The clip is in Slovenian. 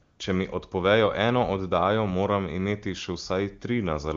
Če mi odpovejo eno oddajo, moram imeti še vsaj tri na